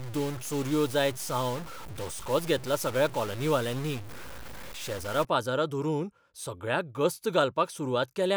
दोन चोरयो जायतसावन धसकोच घेतला सगळ्या कॉलनीवाल्यांनी. शेजरापाजरा धरून सगळ्याक गस्त घालपाक सुरवात केल्या